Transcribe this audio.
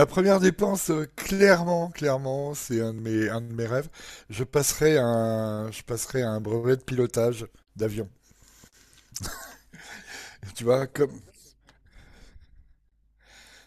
ma première dépense, euh, clairement, clairement, c'est un de mes, un de mes rêves. Je passerai à un, je passerai à un brevet de pilotage d'avion. Tu vois, comme